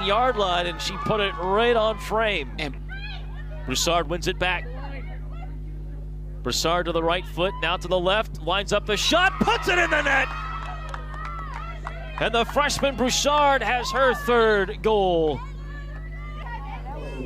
line, and she put it right on frame. And Broussard wins it back. Broussard to the right foot, now to the left, lines up the shot, puts it in the net! And the freshman Broussard has her third goal.